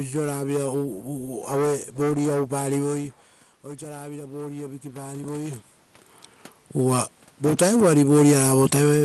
Oiso osa ragavira aue voria ouparivoi, osa ragavira voria vikiparivoi. Uva vo vutao ari vori araga vo vutao,